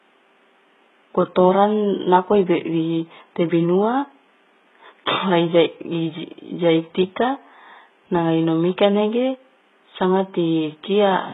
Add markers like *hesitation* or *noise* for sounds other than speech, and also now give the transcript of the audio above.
kotoran nako i be i tebin ua *hesitation* la ija- iji- jaitika nanga inom ika nege sangat i kia